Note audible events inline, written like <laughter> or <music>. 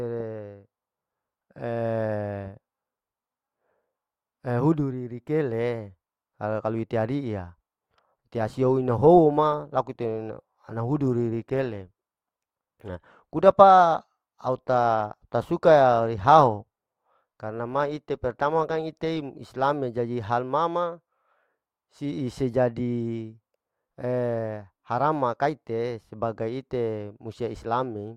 <hesitation> huduri dakele, ala ite ri'iya tea sou ina howo ma loko ite ina huduri ikele, <hesitation> kuda pa au ta-tasuka hao, karna ma ite pertama kang ite islame, jaihal ma ma si isi jadi <hesitation> haram ma kaite sebagai ite musia islam'e,